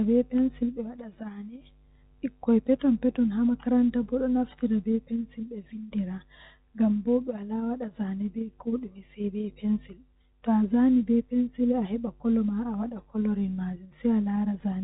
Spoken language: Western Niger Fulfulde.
nufata kanjum woni adon joodi jam be jam haa saare ma adon nyama boddum adon waala haa babal boddum adon borna boddum nden adon mari ceede jei he'ata ma awawan